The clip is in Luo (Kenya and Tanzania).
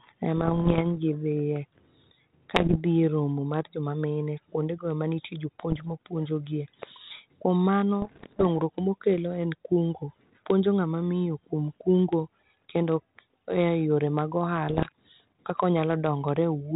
gweng',ema ng'eny gi dhiye, ka gidhi e romo mar joma mine. Kwonde go em nitie jopuonj mapuonjogie. Kuom mano, dongruok mokelo en kungo. Puonjo ng'ama miyo kuom kungo kendo eyore mag ohala kaka onyalo dongore owuon,